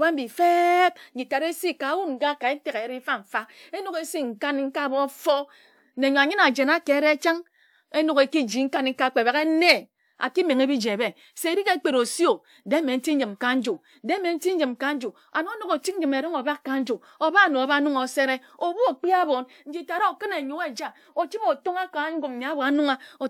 abhi fep nji tat e si ka wat nga ka ntek eyere mfamfa e nok e si nkaninka bofo nne nyo a nyəne a jena ka ere chang E nok e ki ji nkaninka bofo kpe baghe nne a ki menghe biji ebhe se erik e kpet o si o dee mme n ti njəm ka nju. Dee mme ti njim ka nju. An o nok o ti njim ka nju, o bha ano o bha nunghe o sere obhu o kpi abhon nji tat o kən enyoe eja o chəbhe o tongha ka ngum nyi abho a nungha. O